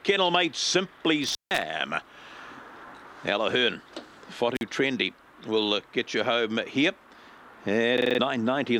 kennel mate Simply Sam. Ella Whatu Trendy will uh, get you home here. Yeah, 9.90